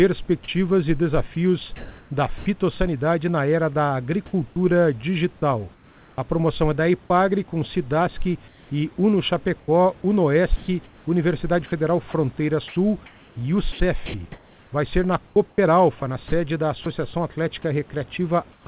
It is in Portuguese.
Perspectivas e desafios da fitossanidade na era da agricultura digital. A promoção é da IPAGRE com SIDASC e Uno Chapecó, UNOESC, Universidade Federal Fronteira Sul e UCEF. Vai ser na Cooper Alfa, na sede da Associação Atlética Recreativa